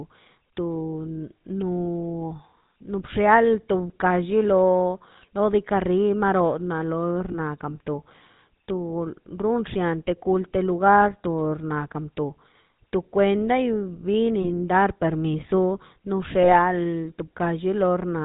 to no no bxealto ka lli lo loxika romaro ana lorna kamto to xunkia te kulte lugar to porna kanto tu kwenda ni nin dar permiso no xeal tuka lle orna